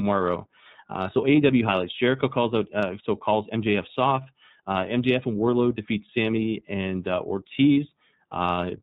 tomorrow. Uh, so AEW highlights: Jericho calls out, uh, so calls MJF soft. Uh, MJF and Wardlow defeat Sammy and uh, Ortiz. Uh,